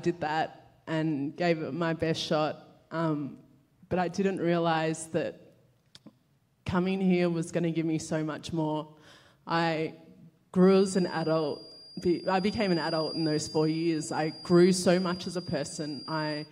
did that and gave it my best shot. Um, but I didn't realise that coming here was going to give me so much more. I grew as an adult. Be, I became an adult in those four years. I grew so much as a person. I